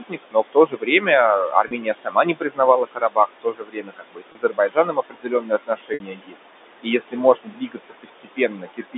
но в то же время Армения сама не признавала Карабах, в то же время как бы и с Азербайджаном определенные отношения есть. И если можно двигаться постепенно кирпичик